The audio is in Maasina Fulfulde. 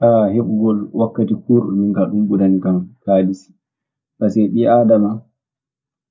heɓugol wakkati kuurɗo, ɗun burani kan kaalisi. Pasee ɓii aadama,